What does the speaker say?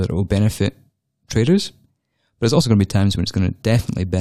that it will benefit traders, but there's also going to be times when it's going to definitely